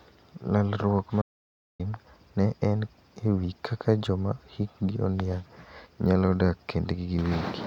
Lalruok ma otim ne en e wi kaka joma hikgi oniang` nyalo dak kendgi giwegi.